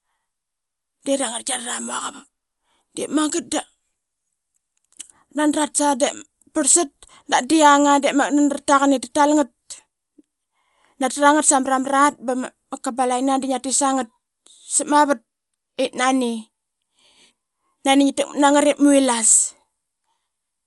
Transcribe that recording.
de i ranga ratrat amuaqap. Dep mangat da nani ratas a bep parset dap dianga ngiatra nget sama ma rat bama kabalaiqina sap vat ip nani ngi takmat nangat ip ama vilas